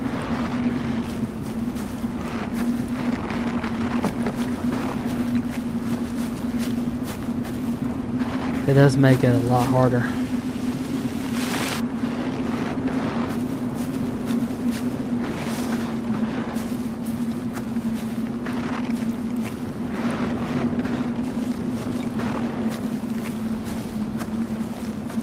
It does make it a lot harder.